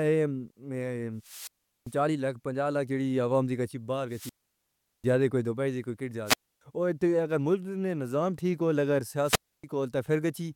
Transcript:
ہے میں چالیس لاکھ پنچاس لاکھ جیڑی عوام نے کچی باہر جات ہیں کوئی دبائوں کی جو کٹ جاتی او ایتیا اگر ملک نے نظام ٹھیک ہو لگا اگر سیاست ٹھیک ہو لتا پھر کچی